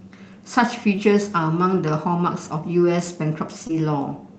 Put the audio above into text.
such features are among the hallmarks of U S bankruptcy law